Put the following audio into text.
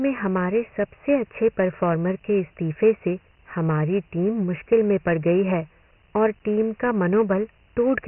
में हमारे सबसे अच्छे पर्फॉर्मर के इस्तीफे से हमारी टीम मुश्किल में पड़ गई है और टीम का मनोबल में टूट